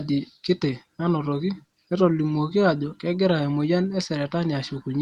kiti naanotoki ,netolimuoki ajo kegira emoyian e seretani ashukunyie.